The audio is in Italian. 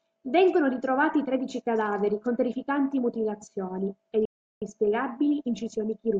Vengono ritrovati tredici cadaveri con terrificanti mutilazioni ed inspiegabili incisioni